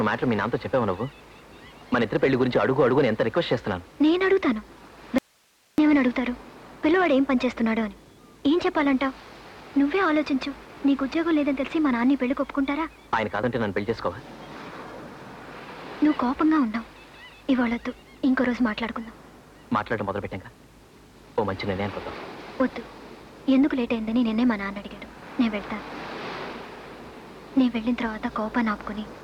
matter మీ నాన్నతో చెప్పావు నువ్వు మన ఇద్దరు పెళ్లి గురించి అడుగు అడుగు ఎంత రిక్వెస్ట్ చేస్తున్నాను నేను అడుగుతాను నాన్నేమని అడుగుతారు పిల్లవాడు ఏం పనిచేస్తున్నాడు అని ఏం చెప్పాలంటావు నువ్వే ఆలోచించు నీకు ఉద్యోగం లేదని తెలిసి మా నాన్న పెళ్లి ఒప్పుకుంటారా ఆయన కాదంటే నన్ను పెళ్లి చేసుకోవా నువ్వు కోపంగా ఉన్నావు ఇవాళొద్దు ఇంకో రోజు మాట్లాడుకుందాం మాట్లాడడం మొదలు పెట్టాక ఓ మంచి నిర్ణయం వద్దు ఎందుకు లేట్ అయిందని నిన్నే మా నాన్న అడిగాడు నేను వెళ్తాను నేను వెళ్ళిన తర్వాత కోపాన్ని ఆపుకుని